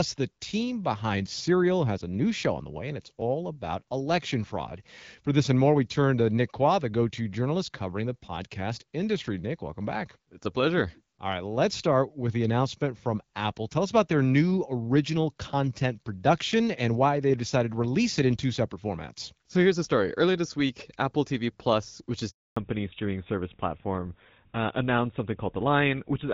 the team behind Serial has a new show on the way, and it's all about election fraud. For this and more, we turn to Nick Quah, the go to journalist covering the podcast industry. Nick, welcome back. It's a pleasure. All right, let's start with the announcement from Apple. Tell us about their new original content production and why they decided to release it in two separate formats. So here's the story. Earlier this week, Apple TV Plus, which is company's streaming service platform, uh, announced something called The Line, which is